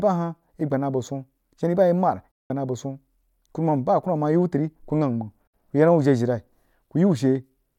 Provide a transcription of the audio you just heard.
bahah yi gbad nah bəg swoh kurumam bah a kumum nah yi wuh trí kuh shang meng kul ya nah wuh jiu ajilai kubyi wuh she